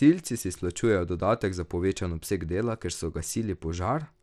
Gasilci si izplačujejo dodatek za povečan obseg dela, ker so gasili požar?